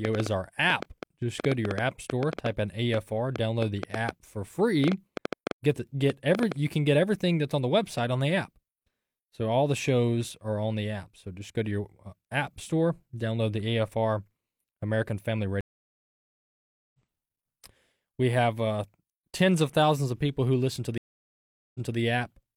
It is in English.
is our app. Just go to your app store, type in AFR, download the app for free. Get the, get every you can get everything that's on the website on the app. So all the shows are on the app. So just go to your uh, app store, download the AFR American Family Radio We have uh, tens of thousands of people who listen to the app